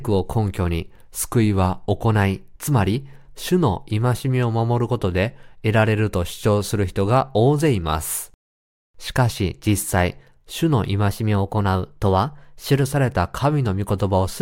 句を根拠に、救いは行い、つまり、主の戒めを守ることで得られると主張する人が大勢います。しかし実際、主の戒めを行うとは、記された神の御言葉をす